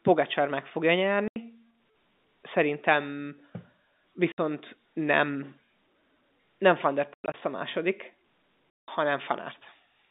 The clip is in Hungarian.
Pogacsár meg fogja nyerni, szerintem viszont nem nem Van der Poel lesz a második, hanem Fanart.